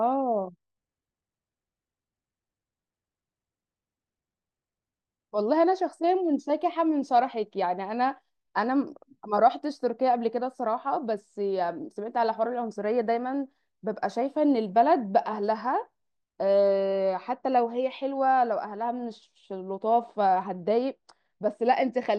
اه والله انا شخصيا منسكحه من شرحك يعني انا انا م- ما روحتش تركيا قبل كده الصراحه بس يعني سمعت على حوار العنصريه دايما ببقى شايفه ان البلد باهلها آه، حتى لو هي حلوة لو أهلها مش لطاف آه، هتضايق بس لا انت